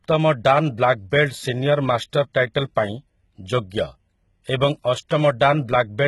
ସପ୍ତମ dan black belt senior master title ପାଇଁ ଯୋଗ୍ୟ ଏବଂ ଅଷ୍ଟମ ଡାନ୍ ବ୍ଲାକ୍